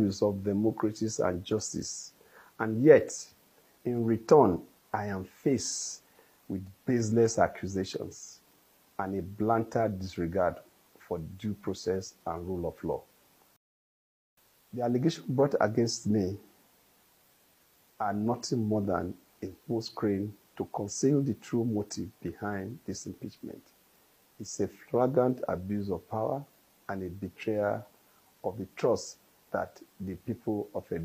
of democracy and justice. And yet, in return, I am faced with baseless accusations and a blunter disregard for due process and rule of law. The allegation brought against me are nothing more than a full screen to conceal the true motive behind this impeachment. It's a flagrant abuse of power and a betrayal of the trust that the people of